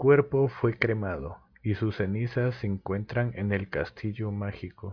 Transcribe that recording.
cuerpo fue cremado, y sus cenizas se encuentran en el Castillo mágico.